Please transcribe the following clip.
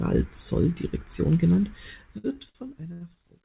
Generalzolldirektion genannt wird von einer Frau geleitet.